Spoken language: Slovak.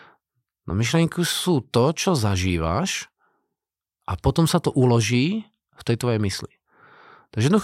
No myšlienky sú to, čo zažívaš a potom sa to uloží v tej tvojej mysli. Takže jednoduché